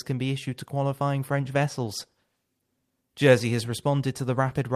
can be issued to qualifying French vessels. Jersey has responded to the rapid